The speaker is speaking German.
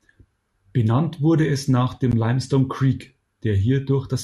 Benannt wurde es nach dem Limestone Creek, der hier durch das